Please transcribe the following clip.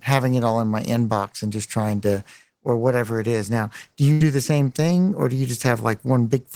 having it all in my inbox and just trying to or whatever it is. Now, do you do the same thing or do you just have like one big